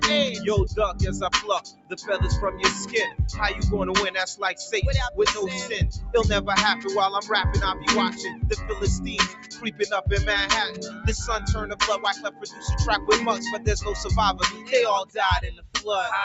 edge. Yo, duck, as I pluck the feathers from your skin. How you gonna win? That's like Satan Without with no sin. sin. It'll never happen while I'm rapping. I'll be watching the Philistines creeping up in Manhattan. The sun turned a blood. Wyclef produced a track with Muggs, but there's no survivors. They all died in the flood.